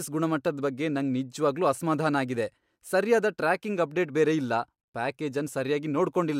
ಗುಣಮಟ್ಟದ್ ಬಗ್ಗೆ ನಂಗ್ ನಿಜ್ವಾಗ್ಲೂ ಅಸ್ಮಾಧಾನ ಆಗಿದೆ. ಸರ್ಯಾದ ಟ್ರ್ಯಾಕಿಂಗ್ ಅಪ್ಡೇಟ್ ಬೇರೆ ಇಲ್ಲ ಪ್ಯಾಕೇಜ್ ಅನ್ ಸರ್ಯಾಗಿ ನೋಡ್ಕೊಂಡಿಲ್ಲ.